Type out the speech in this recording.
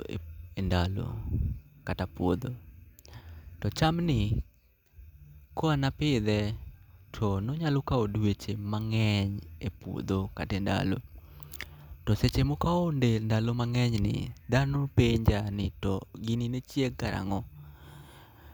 e ndalo kata puodho. To chamni koa napidhe to nonyalo weche mang'eny e puodho kate ndalo. To seche mokawo ndalo mag'enyni, dhano penja ni to gini ne chieg karang'o?